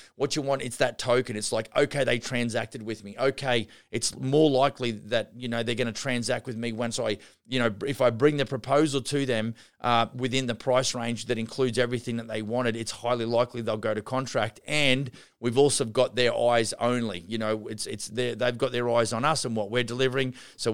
What you want, it's that token. It's like, okay, they transacted with me. Okay, it's more likely that, you know, they're going to transact with me once I, you know, if I bring the proposal to them uh, within the price range that includes everything that they wanted, it's highly likely they'll go to contract, and we've also got their eyes only. You know, it's it's they've got their eyes on us and what we're delivering. So